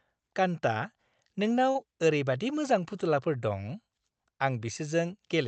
कान्ता, नोंनाव ओरैबायदि मोजां फुथुलाफोर दं। आं बिसोरजों